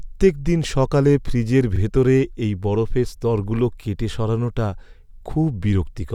প্রত্যেকদিন সকালে ফ্রিজের ভিতরে এই বরফের স্তরগুলো কেটে সরানোটা খুব বিরক্তিকর!